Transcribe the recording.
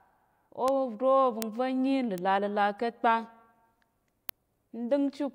ôva̱ ovəng va̱ nyi nləlaləla ka̱t kpa. N ɗəngchi